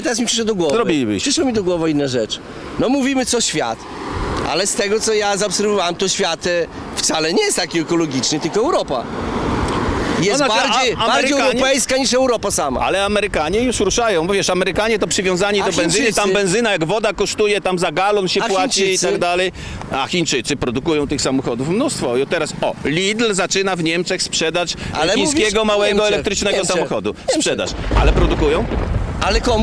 teraz mi przyszło do głowy, Zrobilibyśmy. przyszło mi do głowy inna rzecz. No mówimy co świat, ale z tego co ja zaobserwowałem, to świat e, wcale nie jest taki ekologiczny, tylko Europa jest no znaczy, bardziej, bardziej europejska niż Europa sama. Ale Amerykanie już ruszają, bo wiesz, Amerykanie to przywiązani do Chińczycy? benzyny, tam benzyna jak woda kosztuje, tam za galon się a płaci Chińczycy? i tak dalej. A Chińczycy produkują tych samochodów mnóstwo. I teraz, o, Lidl zaczyna w Niemczech sprzedać ale chińskiego małego Niemczech, elektrycznego Niemczech, samochodu. Niemczech. Sprzedaż. Ale produkują? Ale komu?